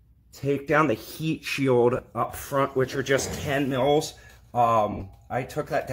take down the heat shield up front, which are just 10 mils. Um, I took that